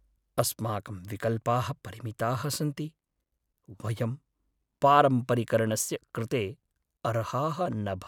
अस्माकं विकल्पाः परिमिताः सन्ति! वयं पारम्परिकर्णस्य कृते अर्हाः न